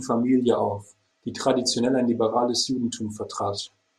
Familie auf, die traditionell ein liberales Judentum vertrat.